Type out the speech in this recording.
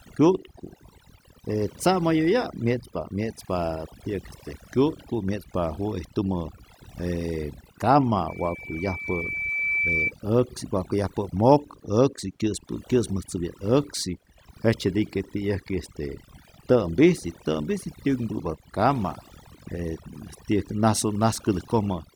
kyu'tku, je tza'mäyoya' mye'tzpa mye'tzpa ti'yäk este kyu'tku, mye'tzpa juwä ijtumä j kama wa'ku yajpä' je äksi, wa'ku yajpä' mok, äksi kyä'spa kyä'smäjtzäpya äksi, jejtzyetike ti'yäjki tä'mpijtzi, tä'mpijtzi tyänhpä'pa kama'. e nasoj nas kätäjkojmä